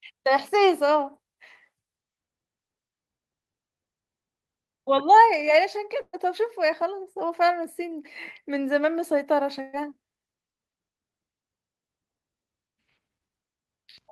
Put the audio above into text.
ده احساس اه والله يعني عشان كده طب شوفوا يا خلاص هو فعلا الصين من زمان مسيطرة شكلها